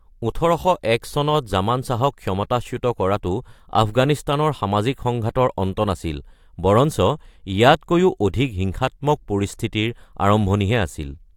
১৮০১ চনত জামান শ্বাহক ক্ষমতাচ্যুত কৰাটো আফগানিস্তানৰ সামাজিক সংঘাতৰ অন্ত নাছিল, বৰঞ্চ ইয়াতকৈও অধিক হিংসাত্মক পৰিস্থিতিৰ আৰম্ভণিহে আছিল।